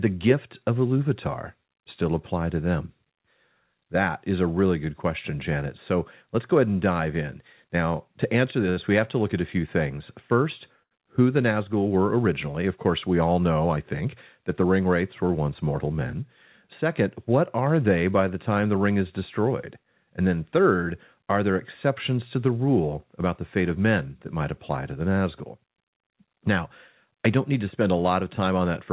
the gift of Iluvatar still apply to them? That is a really good question, Janet. So let's go ahead and dive in. Now, to answer this, we have to look at a few things. First, who the Nazgul were originally. Of course, we all know, I think, that the ring wraiths were once mortal men. Second, what are they by the time the ring is destroyed? And then third, are there exceptions to the rule about the fate of men that might apply to the Nazgul? Now, I don't need to spend a lot of time on that